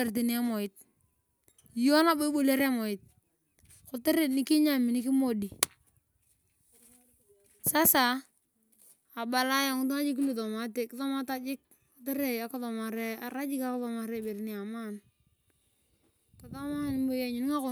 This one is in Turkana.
tani emoit. Iyo nabo inyami emoit kotere kikimyamio nikimodi. Sasa abala ayong ngitunga lu isomate kisomata jik. Kotere arai akoisomate ibere ni amaana. Ari moi lanyuni moi lanyuni ngakon